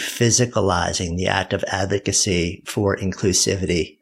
physicalizing the act of advocacy for inclusivity